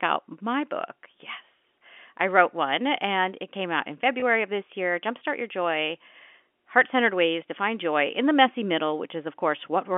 out my book. Yes, I wrote one and it came out in February of this year Jumpstart Your Joy heart centered ways to find joy in the messy middle, which is, of course, what we're